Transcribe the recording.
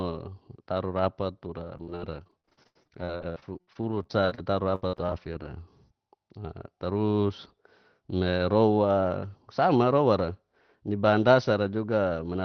mo, taru rapat furut sa te, taru rapat tura afira tarua me rou'wa sama rowara nibahan dasar'a juga